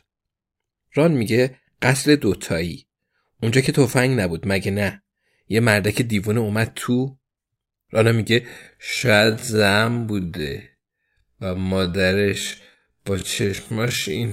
ران میگه قتل دوتایی اونجا که تفنگ نبود مگه نه یه که دیوانه اومد تو رانا میگه شاید زن بوده و مادرش با چشماش این